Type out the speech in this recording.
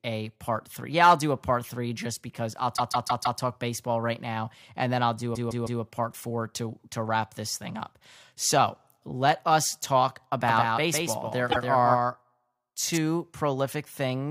a part three. Yeah, I'll do a part three just because I'll talk baseball right now, and then I'll do a part four to to wrap this thing up. So let us talk about baseball. There are two prolific things,